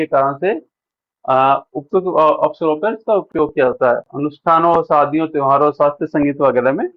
कारण से अवसरों पर इसका उपयोग किया जाता है अनुष्ठानों शादियों त्योहारों शास्त्रीय संगीत वगैरह में